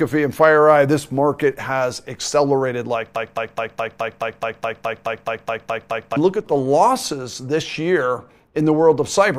and FireEye, this market has accelerated like look at the losses this year in the world of cyber.